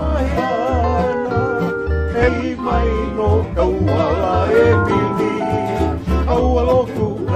mahi ana i mai no Kau ala e pini Kau aloku ana